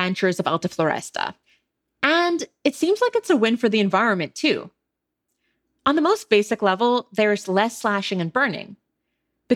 ranchers of Alta Floresta. And it seems like it's a win for the environment too. On the most basic level, there's less slashing and burning